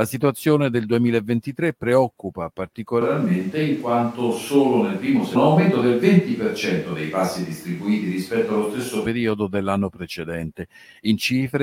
situazione del 2023 preoccupa particolarmente in quanto solo nel primo un aumento del 20% dei passi distribuiti rispetto allo stesso periodo dell'anno precedente. In cifre